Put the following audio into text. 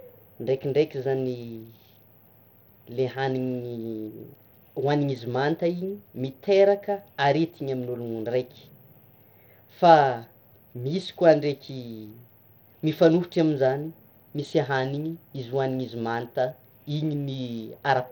ndrekindreky zany le hanina hoanina izy manta iny miteraka aretina amin'olona ndreky; fa misy koa ndreky mifanohitra amizany ilay hanina hoanina izy manta iny ny